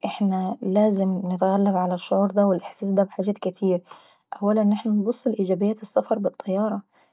احنا لازم نتغلب على الشعور دا والاحساس دا بحاجات كاتير. أولا ان احنا نبوص لايجابيات السفر بالطيارة،